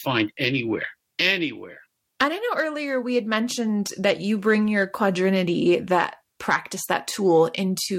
find anywhere, anywhere. And I know earlier we had mentioned that you bring your quadrinity that practice that tool into